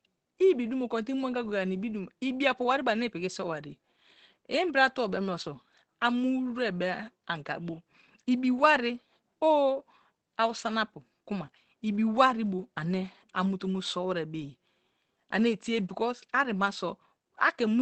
ibi dumo kon te imu anga goye goye ani ibi dumo me ibi apu wari bu me ipiki so bare. In bra tubo bem munoso amu wri be anga ibi o awusama apu kuma ibi wari ane amute mu so wiri beye are tie because ari maso ake munju